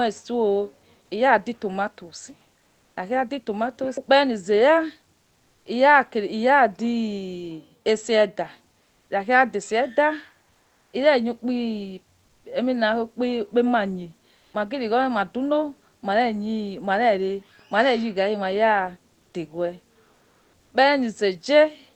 steo o iya di tomatoes ikhakhe yadi tomatoes ukpere ni zeya iya keh iya di ese eda ikhakheya de ese eda irenie ukpi eminakhe ukpi ukpi emanie magi righormeh ma duno mare nie marere mare yi garri maya dewe ukpere ni zedge